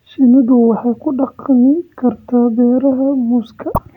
Shinnidu waxay ku dhaqmi kartaa beeraha muuska.